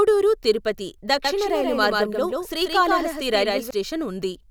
గూడూరు తిరుపతి దక్షిణ రైలు మార్గంలో శ్రీకాళహస్తి రైల్వే స్టేషన్ ఉంది.